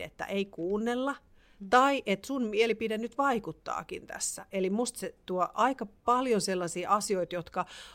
ei kuunnella – tai että sun mielipide nyt vaikuttaakin tässä. Eli musta se tuo aika paljon sellaisia asioita, jotka